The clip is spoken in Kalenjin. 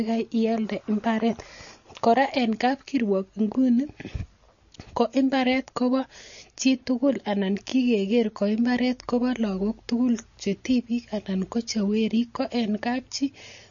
asikai ialde mbaret kora en kapkirwok nguni ko mbaret koba chitugul anan kikeker koimbaret kobo lakok tugul che tibiik anan ko che weriik ko en kapchi